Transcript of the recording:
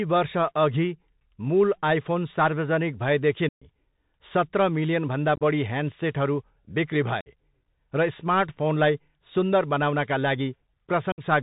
वर्षअघि मूल आइफोन सार्वजनिक भएदेखि सत्र मिलियनभन्दा बढी ह्यान्डसेटहरू बिक्री भए र 'स्मार्टफोनलाई सुन्दर बनाउन'का लागि प्रशंसा